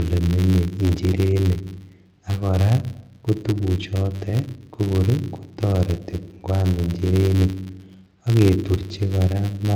elemenye injirenik, ak koraa tuguchotet kokor kotoreti ingoam injirenik ak keturji koraa